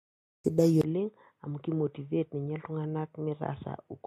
sidai oleng' amu kimotivate ninye iltung'anak metaasa